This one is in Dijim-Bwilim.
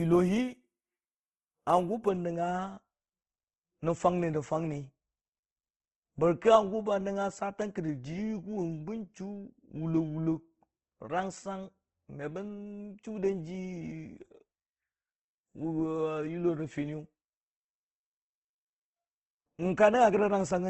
kɨllohi hangʊ bə nəngnga nən fani nən fani, bən kə hangʊ ba nəngnga swerang kə rə jigʊwʊng bən chuu wʊlok wʊlok, rangsang rangsang me bən chuu danji a yʊllo rə finiyʊ, nyəng ka nəngnaa gərə ransang